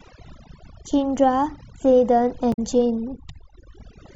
Kindra Zayden and Jayne